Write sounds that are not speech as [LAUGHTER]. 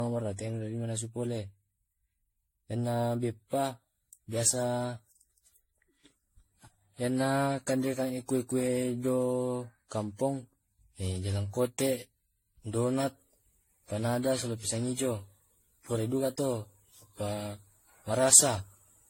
bang ko tea rate nasu kule [UNINTELLIGIBLE] enna beppa, biasa [HESITATION] iyanna kande na kue kue jo kampong eh jalangkote, donat, panada sola pisang ijo, pureduka to, apa [HESITATION] marasa. [NOISE]